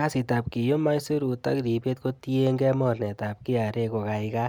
Kasitab kiyum aisurut ak ribet kotiienge mornetab KRA kogaigai.